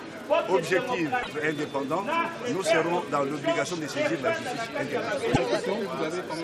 Objectif et indépendant, nous serons dans l'obligation de saisir la justice internationale. Vous avez